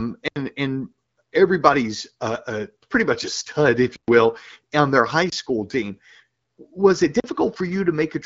and and everybody's uh, uh, pretty much a stud, if will, on their high school team. Was it difficult for you to make a